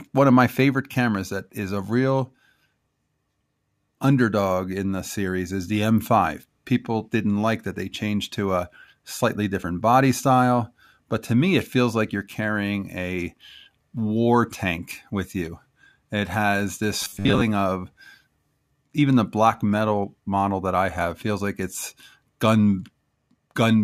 one of my favorite cameras that is a real underdog in the series is the M5. People didn't like that they changed to a slightly different body style, but to me, it feels like you're carrying a war tank with you. It has this feeling of even the black metal model that I have feels like it's gun gun